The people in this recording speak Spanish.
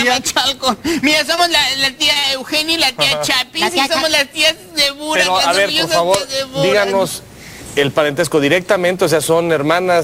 Chalco. Mira, somos la, tía Eugenia y la tía Chapi y somos las tías de Bura. Pero, a ver, por favor, díganos el parentesco directamente, o sea, son hermanas